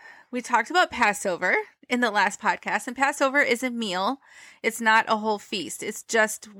we talked about Passover in the last podcast, and Passover is a meal. It's not a whole feast. It's just